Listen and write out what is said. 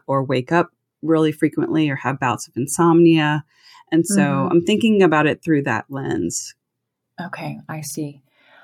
or wake up really frequently or have bouts of insomnia. And so mm-hmm. I'm thinking about it through that lens. Okay. I see.